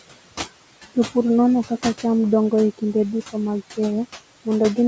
Jopur nono kaka cham dongo e kinde duto mag keyo mondo gine kabe nitie chandruok moro amora.